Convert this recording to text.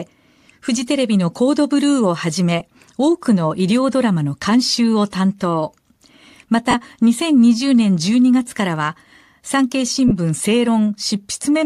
フジテレビのコードブルーをはじめ多くの医療ドラマの監修を担当。また、2020年12月からは、産経新聞正論執筆メ